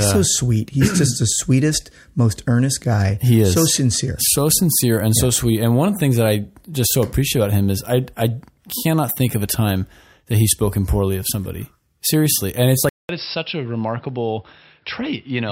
he's uh, so sweet. He's just the sweetest, most earnest guy. He is so sincere, so sincere, and yeah. so sweet. And one of the things that I just so appreciate about him is I I cannot think of a time that he's spoken poorly of somebody. Seriously, and it's like that is such a remarkable trait, you